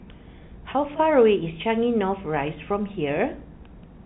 how far away is Changi North Rise from here